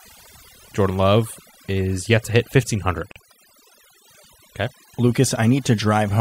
Jordan Love is yet to hit 1,500. Lucas, I need to drive